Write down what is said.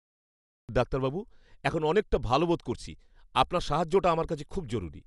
ডাক্তারবাবু। এখন অনেকটা ভালো বোধ করছি। আপনার সাহায্যটা আমার কাছে খুব জরুরি।